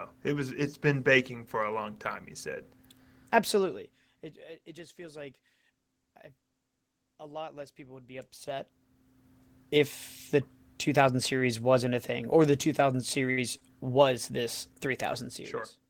It was it's been baking for a long time. He said. Absolutely. It it just feels like, I, a lot less people would be upset if the 2000 series wasn't a thing, or the 2000 series was this 3000 series. Sure.